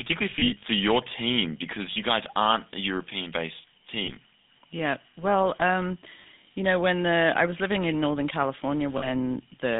particularly for for your team, because you guys aren't a European-based team? Yeah. Well. Um, you know, when the I was living in Northern California when the